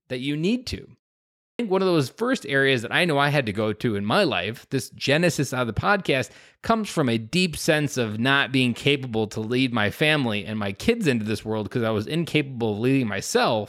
that you need to? think one of those first areas that I know I had to go to in my life, this genesis out of the podcast, comes from a deep sense of not being capable to lead my family and my kids into this world because I was incapable of leading myself.